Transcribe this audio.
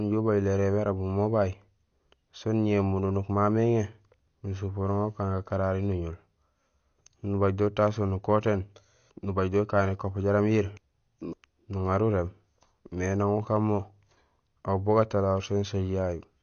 nujoow ubajul érééb yara bumobay soon ñéé mununuk maméŋé nusupoor mo ukaan gakarari nuñul, nubaaj do utaso, nukotéén, nubaaj do ukaan nékop jaraam yiir nuŋaar uréém. Mé nang ukan mo aw bugatalahoor sén sooj yayu.